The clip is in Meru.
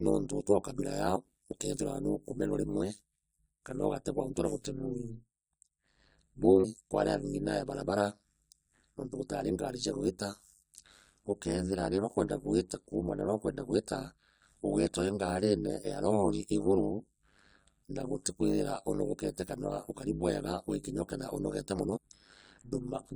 nontu utii o kabila yao ukeethirwa nuukumoriwa rimwe kana ugategwa ura gutibuui buungi kwavi a thiina o barabara nontu gutaari ngari cia gwita ukeethira rira ukwenda gwita kuuma narea ukwenda gwita ugeeta wi ngarine ua vori iguru na gutikwithira unogoketo kana ukari bwega wikinya ukeethira unogete mono